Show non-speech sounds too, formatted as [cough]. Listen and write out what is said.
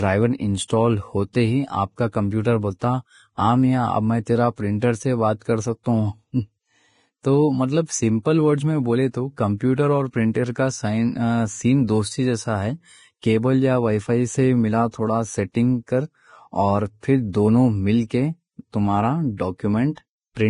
ڈرائیور انسٹال ہوتے ہی آپ کا کمپیوٹر بولتا، امیا اب میں تیرا پرنٹر سے بات کر سکتا ہوں۔ [laughs] تو مطلب سیمپل ورڈز میں بولے تو کمپیوٹر اور پرنٹر کا سین دوستی جیسا ہے۔ کیبل یا وائی فائی سے ملا، تھوڑا سیٹنگ کر، اور پھر دونوں مل کے تمہارا ڈاکیومنٹ پرنٹ